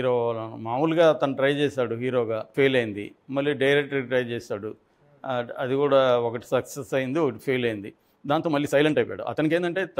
hero అవ్వాలనో మామూలుగా అతను try చేశాడు హీరోగా ఫెయిల్ అయింది మళ్ళీ డైరెక్టర్ ట్రై చేశాడు అది కూడా ఒకటి సక్సెస్ అయింది ఒకటి ఫెయిల్ అయింది దాంతో మళ్ళీ సైలెంట్ అయిపోయాడు అతనికి ఏంటంటే